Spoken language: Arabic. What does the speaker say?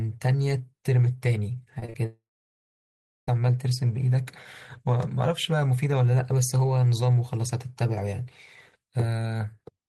من تانية الترم التاني حاجه كده عمال ترسم بايدك وما اعرفش بقى مفيده ولا لا بس هو نظام وخلاص هتتبعه يعني آه